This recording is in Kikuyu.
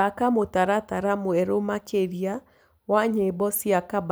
thaka mũtaratara mwerũ makĩrĩa wa nyĩmbo cĩa